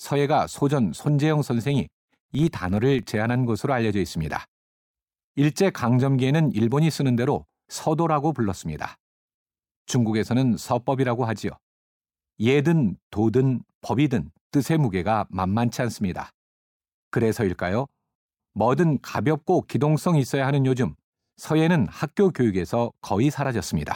서예가 소전 손재영 선생이 이 단어를 제안한 것으로 알려져 있습니다. 일제 강점기에는 일본이 쓰는 대로 서도라고 불렀습니다. 중국에서는 서법이라고 하지요. 예든 도든 법이든 뜻의 무게가 만만치 않습니다. 그래서일까요? 뭐든 가볍고 기동성이 있어야 하는 요즘 서예는 학교 교육에서 거의 사라졌습니다.